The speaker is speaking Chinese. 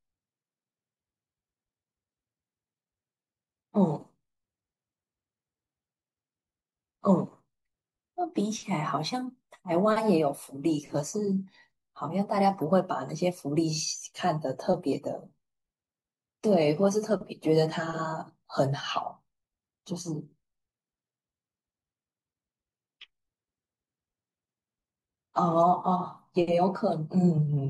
哦哦，那比起来，好像台湾也有福利，可是好像大家不会把那些福利看得特别的，对，或是特别觉得它很好，就是，哦哦，也有可能，嗯，